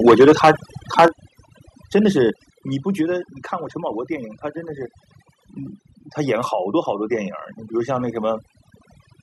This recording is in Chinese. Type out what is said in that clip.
我觉得他他真的是，你不觉得？你看过陈宝国电影，他真的是，嗯，他演好多好多电影儿你比如像那什么